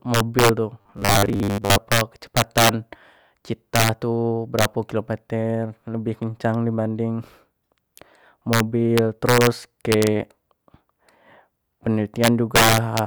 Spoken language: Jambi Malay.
mobil tu lari berapo kecepatan citah tu berapo kilometer lebih kencang di banding mobil trus kek penelitian juga